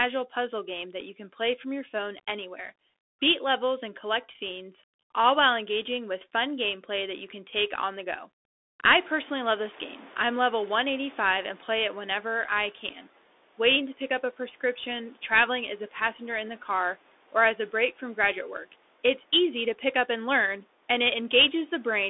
casual puzzle game that you can play from your phone anywhere. Beat levels and collect fiends, all while engaging with fun gameplay that you can take on the go. I personally love this game. I'm level 185 and play it whenever I can. Waiting to pick up a prescription, traveling as a passenger in the car, or as a break from graduate work. It's easy to pick up and learn, and it engages the brain